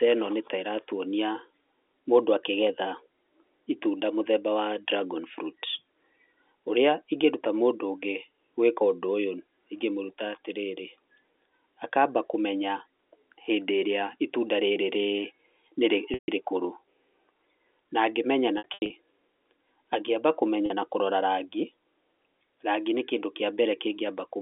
ĩno nĩta ĩratuonia mũndũ akĩgetha itunda mũthemba wa dragon fruit. Ũrĩa ingĩruta mũndũ ũngĩ gwĩka ũndũ ũyũ ingĩmũruta atĩrĩ, akamba kũmenya hĩndĩ ĩrĩa itunda rĩrĩ rĩrĩkũrũ. Na angĩmenya na kĩĩ? Angĩmba kũmenya na rangĩ, rangi nĩ kĩndũ kĩambere kĩngĩamba